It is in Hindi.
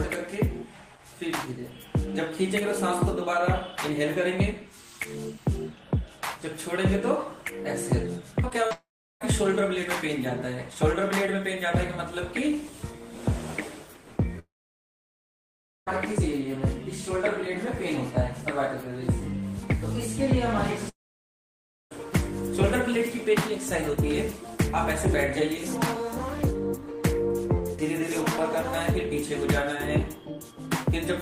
करके फिर धीरे जब खींचेंगे तो सांस को दोबारा इनहेल करेंगे जब छोड़ेंगे तो ऐसे तो क्या होता आपकी शोल्डर ब्लेड में पेन जाता है शोल्डर ब्लेड में पेन जाता है कि मतलब कि हमारे किस एरिया में इस शोल्डर ब्लेड में पेन होता है सर्वाइकल से तो इसके लिए हमारी एक्सरसाइज शोल्डर प्लेट की पेट की एक्सरसाइज होती है आप ऐसे बैठ जाइए धीरे धीरे ऊपर करना है फिर पीछे को जाना है फिर जब